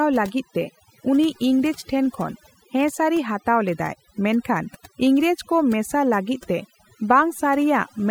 ᱞᱟᱹᱜᱤᱫ ᱛᱮ ᱩᱱᱤ ᱤᱝᱨᱮᱡ ᱴᱷᱮᱱ ᱠᱷᱚᱱ ᱦᱮᱥᱟᱨᱤ ᱦᱟᱛᱟᱣ ᱞᱮᱫᱟᱭ, ᱢᱮᱱᱠᱷᱟᱱ ᱮᱝᱨᱮᱡ ᱠᱚ ᱢᱮᱥᱟ ᱞᱟᱜᱤᱫ ᱛᱮ ᱵᱟᱝ ᱥᱟᱨᱤᱭᱟᱜ